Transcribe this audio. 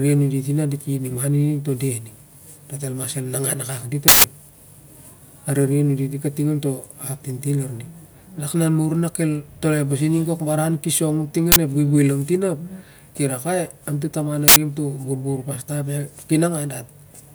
hundit i ning na dit aning ma on i toh deh ning dat el mai nangan rarkai dit sak nan mur na ki song am totaman ting on ep buibui lantin ap ki rak wai amtotaman avi basa amtoh borbor pesta ki mangan dat